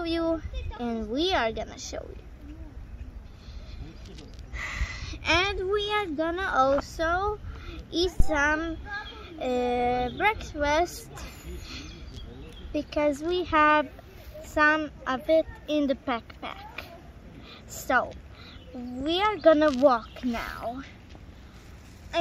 you and we are gonna show you. And we are gonna also eat some uh, breakfast because we have some of it in the backpack. So we are gonna walk now.